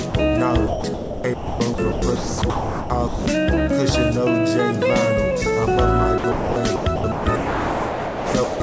knowledge, paper over pussy, what I call it. Cushion OG